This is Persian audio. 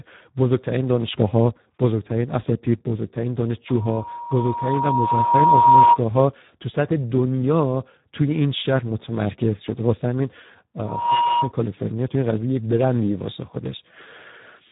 بزرگترین دانشگاه ها بزرگترین اساتید بزرگترین دانشجوها بزرگترین و مجهزترین آزمایشگاه ها تو سطح دنیا توی این شهر متمرکز شده واسه همین خود اصلا کالیفرنیا توی این قضیه یک برندی واسه خودش